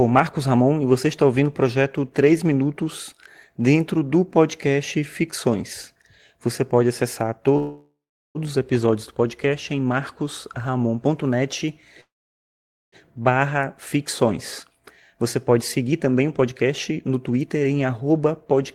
Marcos Ramon e você está ouvindo o projeto 3 Minutos dentro do podcast Ficções. Você pode acessar todos os episódios do podcast em marcosramon.net barra ficções. Você pode seguir também o podcast no Twitter em arroba